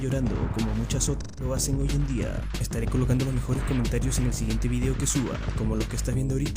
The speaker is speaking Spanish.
llorando como muchas otras lo hacen hoy en día. Estaré colocando los mejores comentarios en el siguiente video que suba, como los que estás viendo ahorita,